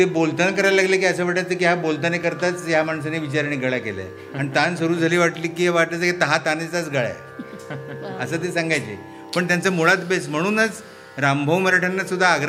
ते बोलताना करायला लागले की असं वाटायचं की हा बोलताना करताच या माणसाने विचाराने गळा केला आहे आणि ताण सुरू झाली वाटली की वाटायचं की हा तानेचाच गळा आहे असं ते सांगायचे पण त्यांचं मुळात बेस म्हणूनच रामभाऊ मराठ्यांना सुद्धा आग्रा